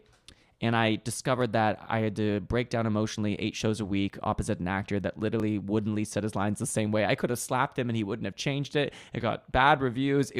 and I discovered that I had to break down emotionally eight shows a week opposite an actor that literally wouldn't said his lines the same way. I could have slapped him and he wouldn't have changed it. It got bad reviews. It